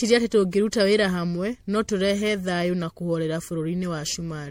atĩ tũngĩruta wĩra hamwe, no tũrehe thayũna kũhorera bũrũrinĩ wa Cumarĩ.